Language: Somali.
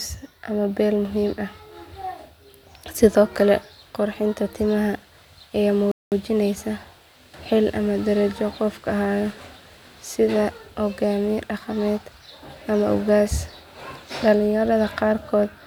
ama beel muhiim ah. Sidoo kale qurxinta timaha ayaa muujinaysay xil ama darajo qofku hayo sida hogaamiye dhaqameed ama ugaas. Dhallinyarada qaarkoodna